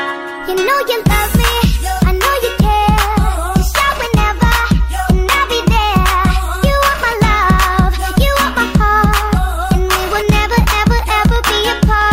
know you love me.